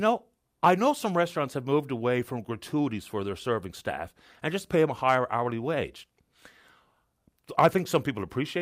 know, I know some restaurants have moved away from gratuities for their serving staff and just pay them a higher hourly wage. I think some people appreciate